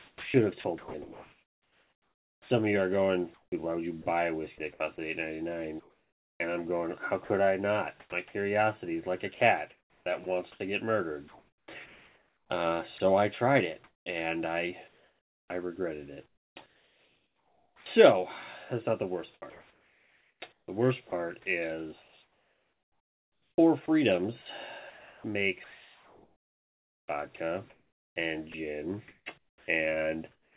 should have told me enough. Some of you are going, dude, why would you buy a whiskey that costed eight ninety nine? And I'm going, how could I not? My curiosity is like a cat that wants to get murdered. Uh, so I tried it, and I I regretted it. So, that's not the worst part. The worst part is Four Freedoms makes vodka and gin and